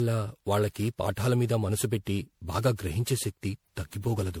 వల్ల వాళ్ళకి పాఠాల మీద మనసు పెట్టి, బాగా గ్రహించే శక్తి తగ్గిపోగలదు.